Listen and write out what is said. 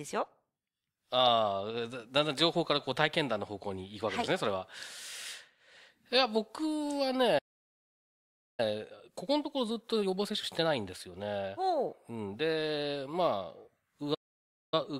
ですよ。ああ、だんだん情報からこう体験談の方向に行くわけですね、はい、それは。いや、僕はね、ここのところずっと予防接種してないんですよね。う。うん。で、まあ、うが、う